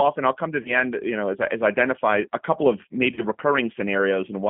often I'll come to end, you know, as, as identify a couple of maybe recurring scenarios and why